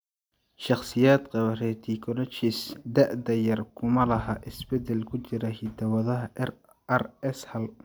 Shakhsiyaadka qaba retinoschisis da'da yar kuma laha isbedel ku jira hidda-wadaha RS hal.